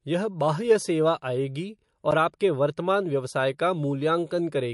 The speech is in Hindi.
यह बाह्य सेवा आएगी और आपके वर्तमान व्यवसाय का मूल्यांकन